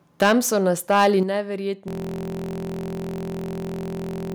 Tam so nastali neverjetni